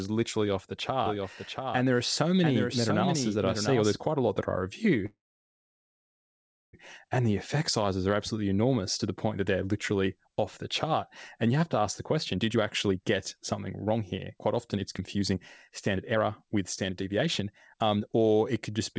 is literally off the chart. And there are so many meta analyses that I see, or there's quite a lot that I review, and the effect sizes are absolutely enormous to the point that they're literally off the chart. And you have to ask the question, did you actually get something wrong here? Quite often it's confusing standard error with standard deviation, um, or it could just